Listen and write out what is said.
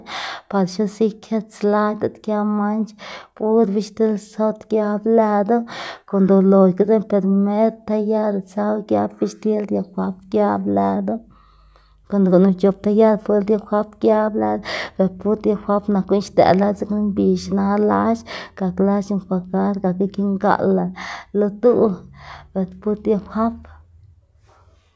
par xnuse ikits lac̲h̲ diꞌt kë manch pur bixtil zot giab lëdu konda uloxga dzekna premer tallada tsawu giab bixtil, diafap giab lëdu konda guꞌn uc̲h̲op tallada pur diafap giab lëdu be pur diafap nak guꞌn xdëꞌ lac̲h̲ dzekna mbi xna lac̲h̲ gak lac̲h̲ enjuagar gak ikingaꞌla lo duꞌ be pur diafap.